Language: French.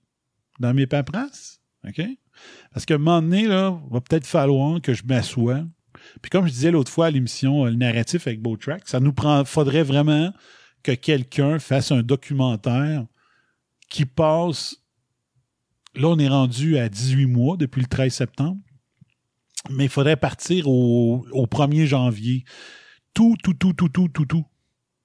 dans mes paperasses. OK? Parce qu'à un moment donné, il va peut-être falloir que je m'assoie. Puis comme je disais l'autre fois à l'émission, euh, le narratif avec Beau Track, ça nous prend, faudrait vraiment que quelqu'un fasse un documentaire qui passe. Là, on est rendu à 18 mois depuis le 13 septembre mais il faudrait partir au, 1er janvier. Tout, tout, tout, tout, tout, tout, tout